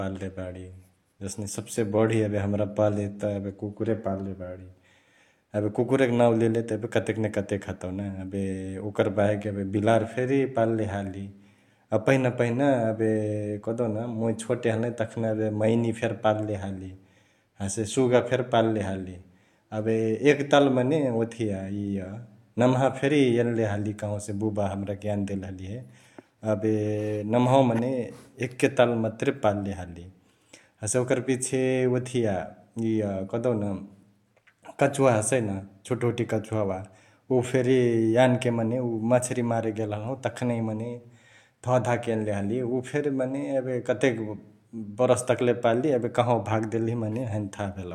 पाल्ले बाडी । जसने सब्से बढी एबे हमरा पाल्ले त एबे कुकुरे पाल्ले बाडी । एबे कुकुरैक नांउ लेले त एबे कतेक न कतेक हतउ ना एबे ओकर बाहेक एबे बिलरी फेरी पाल्ले हाली । अ पहिना पहिना एबे कहदेउन मुइ छोटे हलही तखना एबे मैनी फेरी पाल्ले हाली हसे सुगा फेरी पाल्ले हाली । एबे एक ताल मने ओथिया इअ नमहा फेरी एन्ले हाली कहवासे बुबा हमराके यनदेले हलिहे । एबे नमहावा मने एके ताल मतुरे पाल्ले हाली हसे ओकर पिछे ओथिया इअ कहदिउन कछुवा हसै न छुटुहुटी कछुवावा उ फेरी यानके मने उ मछरिया मारे गेल हलहु तखनही मने धधाके एन्ले हाली । उ फेरी मने एबे कतेक बरस तकले पाल्ली एबे कँहवा भाग देलिहे मने हैने थाह भेलउ